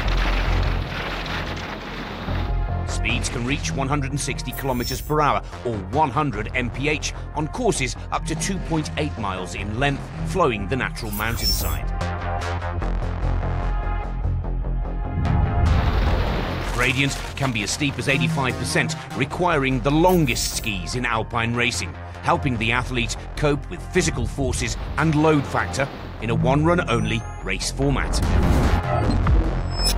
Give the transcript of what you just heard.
Speeds can reach 160 kilometers per hour or 100 mph on courses up to 2.8 miles in length, flowing the natural mountainside. gradient can be as steep as 85%, requiring the longest skis in alpine racing, helping the athlete cope with physical forces and load factor in a one-run-only race format.